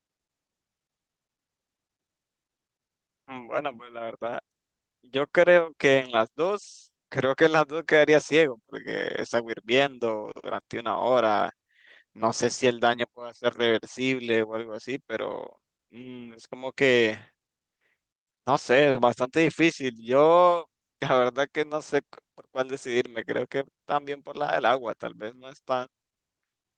Mm, Bueno, pues la verdad, yo creo que en las dos, creo que en las dos quedaría ciego porque es agua hirviendo durante una hora. No sé si el daño puede ser reversible o algo así, pero mm, es como que No sé, es bastante difícil. Yo, la verdad que no sé cu- por cuál decidirme. Creo que también por la del agua, tal vez no es tan,